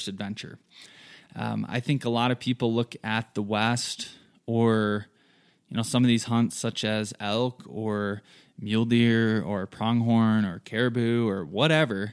adventure. Um, I think a lot of people look at the West or you know some of these hunts, such as elk or mule deer or pronghorn or caribou or whatever,